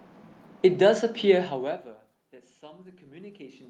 it does appear however that some of the communication between